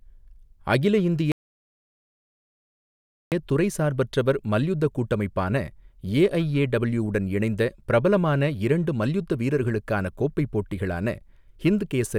அகில இந்திய துறை சார்பற்றவர் மல்யுத்த கூட்டமைப்பான ஏஐஏடபுள்யூ உடன் இணைந்த பிரபலமான இரண்டு மல்யுத்த வீரர்களுக்கான கோப்பை போட்டிகளான ஹிந்த் கேசரி